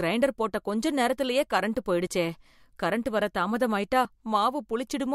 grinder போட்ட கொஞ்ச நேரத்துலயே கரண்ட் போய்டுச்சே... கரண்ட் வர தாமதமாய்ட்டா மாவு புளிச்சிடுமோ...